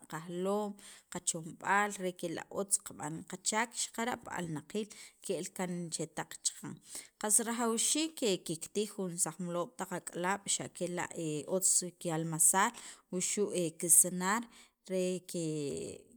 qajloom, qachomb'aal re kela' otz qab'an qachaak xaqara' pi alnaqiil ke'l kaan li chetaq chaqan taq ak'alaab' xa' kela' otz kalmasaal wuxu' kisanar re